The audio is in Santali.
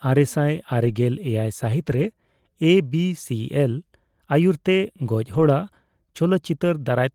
ᱟᱨᱮᱥᱟᱭ ᱟᱨᱮᱜᱮᱞ ᱮᱭᱟᱭ ᱥᱟᱦᱤᱛ ᱨᱮ ᱮᱹᱵᱤᱹᱥᱤᱹ ᱮᱞ ᱟᱭᱩᱨᱛᱮ ᱜᱚᱡᱽ ᱦᱚᱲᱟᱜ ᱪᱚᱞᱚᱛ ᱪᱤᱛᱟᱹᱨ ᱫᱟᱨᱟᱭ